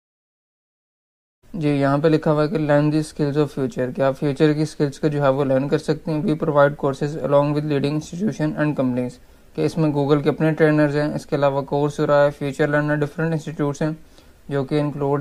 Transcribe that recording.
सकते हैं जी यहाँ पे लिखा हुआ है कि learn the skills of future कि आप फ्यूचर की स्किल्स को जो है वो लर्न कर सकते हैं we provide courses along with leading institution and companies कि इसमें गूगल के अपने ट्रेनर्स हैं इसके अलावा कोर्स हो रहा है फ्यूचर लर्नर डिफरेंट इंस्टीट्यूट्स हैं जो कि इंक्लूड